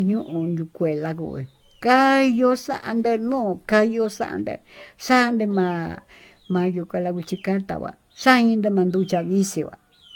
ñuu escuela ñe'e, ka'á yuu xande ñuu kayuu xandé ma'a xande layuu la'a lichí kandá kua xayen yala lucha linchi va'a